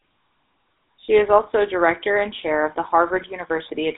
She is also director and chair of the Harvard University